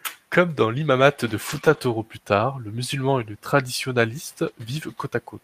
Comme dans l'imamat de Fouta-Toro plus tard, le musulman et le traditionaliste vivent côte-à-côte.